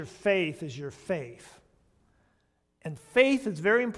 your faith is your faith. And faith is very